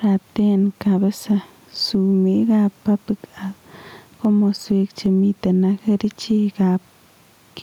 Saturaten kapisa sumeek ab pubic ak komoswek chemiten ak kercheek ab